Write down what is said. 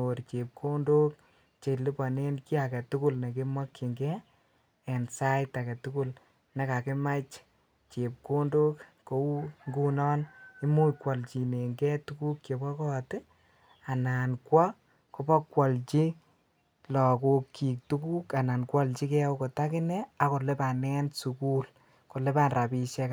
chebkondok chekilibonen ki aketukul chekimokyinkei en sait agetukul yekakimuch chebkondok ingunon imuch kwolchien kei tukuk chebo kot ii ena kwo kobakwolchi lakochik tuguk Al keolchi akot ak inei ak kolibanen sukul koliban rabishek